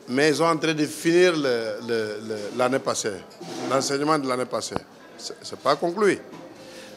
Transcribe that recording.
Mais ils sont en train de finir l'année passée, l'enseignement de l'année passée. Ce n'est pas conclu.